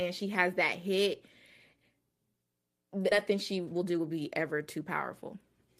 and she has that hit nothing she will do will be ever too powerful